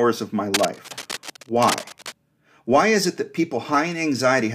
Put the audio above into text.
hours of my life. Why? Why is it that people high in anxiety